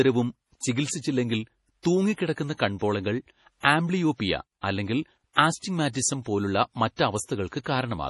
ഗുരുതരവും ചികിത്സിച്ചില്ലെങ്കിൽ, തൂങ്ങിക്കിടക്കുന്ന കൺപോളകൾ ആംബ്ലിയോപിയ അല്ലെങ്കിൽ ആസ്റ്റിഗ്മാറ്റിസം പോലുള്ള മറ്റ് അവസ്ഥകൾക്ക് കാരണമാകും.